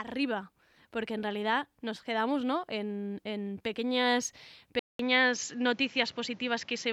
arriba porque en realidad nos quedamos ¿no? en, pequeñas, pequeñas noticias positivas que se